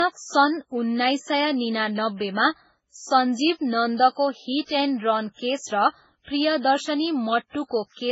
सन् उन्नाइस सय निनानब्बेमा सञ्जीव नन्दको हिट एन्ड रन केस र प्रियदर्शनी मट्टुको